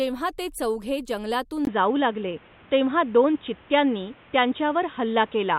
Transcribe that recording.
जेंव्हा ते चौघे जंगलातून जाऊ लागले तेव्हा दोन चित्त्यांनी त्यांच्यावर हल्ला केला.